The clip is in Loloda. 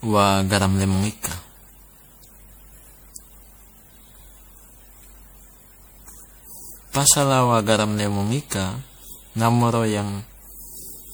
wa garam lemong ika, pasala wa garam lemong ika namoro yang